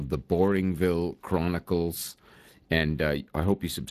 The Boringville Chronicles. And uh, I hope you